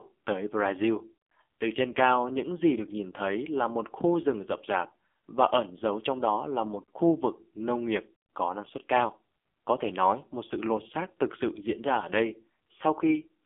tới Brazil. Từ trên cao, những gì được nhìn thấy là một khu rừng rậm rạp, và ẩn giấu trong đó là một khu vực nông nghiệp có năng suất cao. Có thể nói một sự lột xác thực sự diễn ra ở đây sau khi